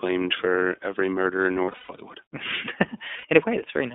blamed for every murder in North Hollywood. in a way, that's very